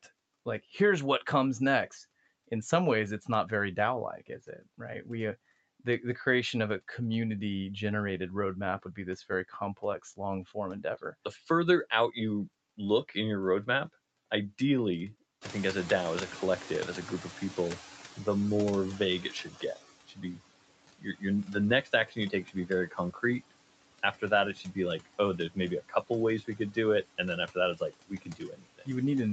like here's what comes next in some ways it's not very dao like is it right we uh, the, the creation of a community generated roadmap would be this very complex long form endeavor the further out you look in your roadmap ideally I think as a DAO, as a collective, as a group of people, the more vague it should get. It should be your your the next action you take should be very concrete. After that, it should be like, oh, there's maybe a couple ways we could do it, and then after that, it's like we could do anything. You would need a